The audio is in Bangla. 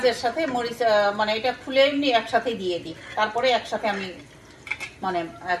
সাথে মরিচ মানে এটা ফুলে এমনি একসাথে দিয়ে দিই তারপরে একসাথে আমি মানে